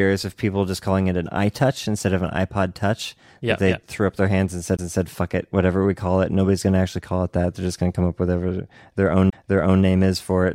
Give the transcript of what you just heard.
years of people just calling it an iTouch instead of an iPod Touch. Yeah, they yeah. threw up their hands and said, "Fuck it, whatever we call it, nobody's going to actually call it that. They're just going to come up with whatever their own name is for it,